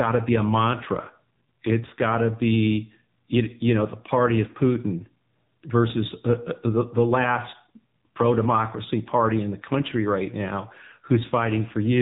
got to be a mantra. It's got to be you, you know the party of Putin versus uh, uh the, the last pro democracy party in the country right now who's fighting for